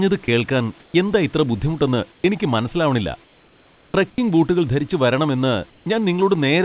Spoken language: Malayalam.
കേൾക്കാൻ എന്താ ഇത്ര ബുദ്ധിമുട്ടെന്ന് എനിക്ക് മനസ്സിലാവണില്ല. ട്രെക്കിംഗ് ബൂട്ടുകൾ ധരിച്ച് വരണം എന്ന് ഞാൻ നിങ്ങളോട് നേരത്തെ